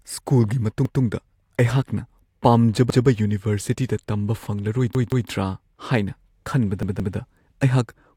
ꯁ꯭ꯀꯨꯜꯒꯤ ꯃꯇꯨꯡꯗ ꯑꯩꯍꯥꯛꯅ ꯄꯥꯝꯖꯕ ꯌꯨꯅꯤꯚꯔꯁꯤꯇꯤꯗ ꯇꯝꯕ ꯐꯪꯂꯔꯣꯏꯗ꯭ꯔꯥ ꯍꯥꯏꯅ ꯈꯟꯕꯗ ꯑꯩꯍꯥꯛ